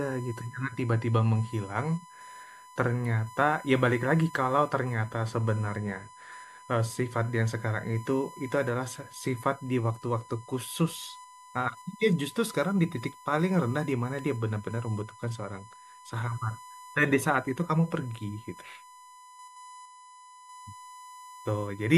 gitu. Jangan tiba-tiba menghilang. Ternyata, ya balik lagi kalau ternyata sebenarnya eh, sifat yang sekarang itu itu adalah se- sifat di waktu-waktu khusus. Ah, dia justru sekarang di titik paling rendah di mana dia benar-benar membutuhkan seorang sahabat. Dan di saat itu kamu pergi gitu. Tuh, jadi